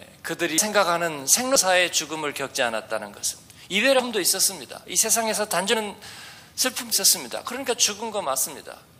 그들이 생각하는 생로병사의 죽음을 겪지 않았다는 것은 이외의 아픔도 있었습니다. 이 세상에서 단절되는 슬픔도 있었습니다. 그러니까 죽은 거 맞습니다.